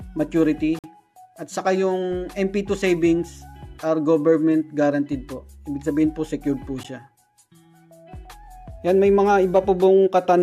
maturity. At saka yung MP2 savings, are government guaranteed po. Ibig sabihin po secured po siya. Yan may mga iba po bang katanungan